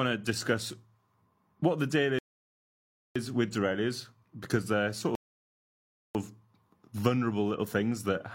to discuss what the deal is with derailleurs because they're sort of vulnerable little things that